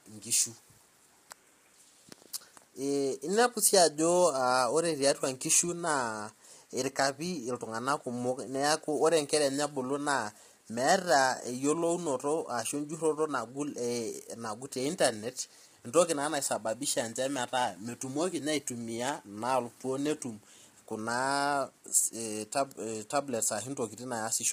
ngishu Inepu sii ajo ore tiatua ngishu naa ilkapi iltunganak kumok niaku ore inkera enye ebulu naa meeta eyiolounoto ashu ejurhoto nagut einternet entoki naa naisababisha metumoki ninye aitumia napuo netum naa intableti ashu ntokiting naasishore